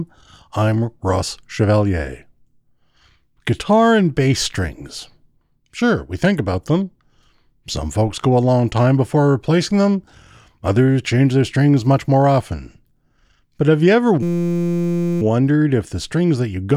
I'm Ross Chevalier. Guitar and bass strings. Sure, we think about them. Some folks go a long time before replacing them, others change their strings much more often. But have you ever wondered if the strings that you got